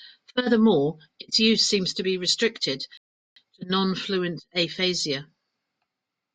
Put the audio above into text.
Furthermore, its use seems to be restricted to non-fluent aphasia.